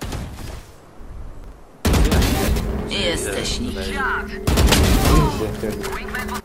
Gdzie jesteś, Nick?